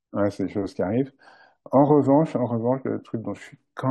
ouais, c'est des choses qui arrivent. En revanche, en revanche, le truc dont je suis quand